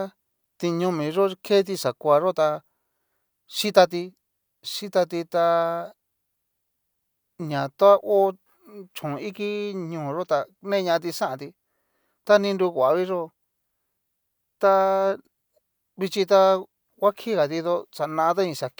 ti ñomi yó keti xakua yó tá, xhitati xhitati tá ña ta ho chón iki ñóo yo tá neñati xanti ta ni nohuavii yó ta vichi ta ngua kigati tú xana ta ni xa